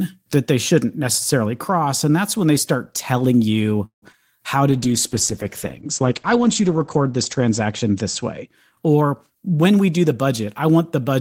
that they shouldn't necessarily cross, and that's when they start telling you how to do specific things. Like, I want you to record this transaction this way, or when we do the budget, I want the budget